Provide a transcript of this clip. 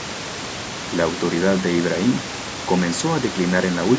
La autoridad de Ibrahim comenzó a declinar en la